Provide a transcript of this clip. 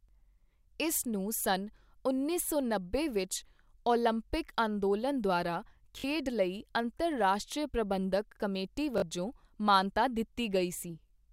ਇਸ ਨੂੰ ਸੰਨ ਉੱਨੀ ਸੌ ਨੱਬੇ ਵਿੱਚ ਓਲੰਪਿਕ ਅੰਦੋਲਨ ਦੁਆਰਾ ਖੇਡ ਲਈ ਅੰਤਰਰਾਸ਼ਟਰੀ ਪ੍ਰਬੰਧਕ ਕਮੇਟੀ ਵਜੋਂ ਮਾਨਤਾ ਦਿੱਤੀ ਗਈ ਸੀ।